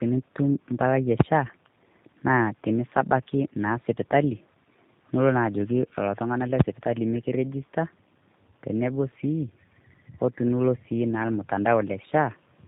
tinitum mpalai e SHA, naa tinisabaki naa sipitali niloo na ajoki lolo ltung'ana le sipitali meikirejista teneboo sii o tunuloo sii naa mutandao le SHA